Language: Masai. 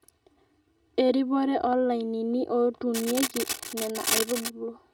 Erripore oo lainnini ootunieki Nena aitubulu.